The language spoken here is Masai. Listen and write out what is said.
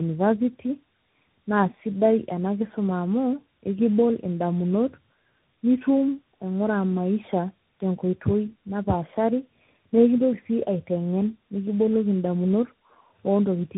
university naa sidai ena kisuma amu ekibal indamunot nitum aingura maisha tenkoito napaashari, naa ekintoki sii aitenken nikiboloki indamunot ontokitin